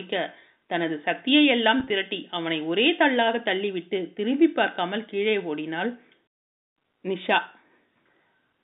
ஒலிக்க தனது சக்தியை எல்லாம் திரட்டி அவனை ஒரே தள்ளாக தள்ளிவிட்டு திரும்பி பார்க்காமல் கீழே ஓடினாள் நிஷா